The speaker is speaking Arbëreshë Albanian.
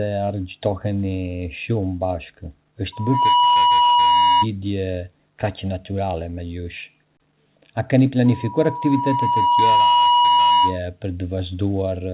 argëtoheni shumë bashkë... është bukur të shohësh një lidhje kaq natyrale mes jush. A keni planifikuar aktivitete të tjera ose dalje për të vazhduar